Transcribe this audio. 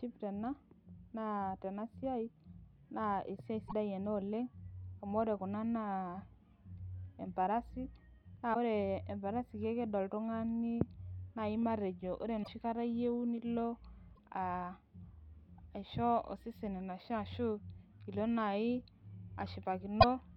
tena naa tena siai naa esiai sidai ena oleng' amu ore kuna naa emparasi naa ore emparasi keked oltung'ani nai matejo ore enoshi kata iyeu nilo aa aisho osesen enashe ashu ilo nai ashipakino